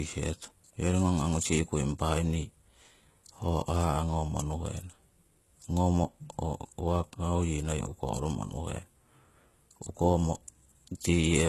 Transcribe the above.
si'hetong. Hoyori ngong angu si'ku ho haha' ngomo nuhe nong, ngomo ho kakau ii noi ukorumo nuhe nong. Ukomo tii ii